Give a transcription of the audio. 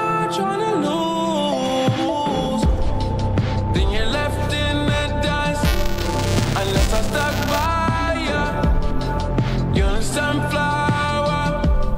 trying to lose Then you're left in the dust Unless I stuck by ya You're a sunflower